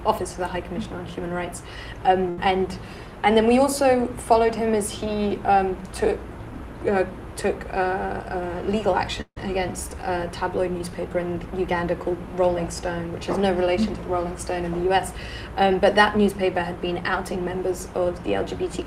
Office of the High Commissioner on Human Rights. Um, and, and then we also followed him as he um, took uh, took legal action against a tabloid newspaper in Uganda called Rolling Stone, which has no relation to the Rolling Stone in the US. Um, but that newspaper had been outing members of the LGBT